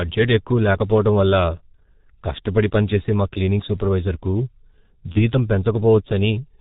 budget ఎక్కువ లేకపోవటం వల్ల కష్టపడి పనిచేసే మా క్లీనింగ్ సూపర్వైజర్కు జీతం పెంచకపోవచ్చని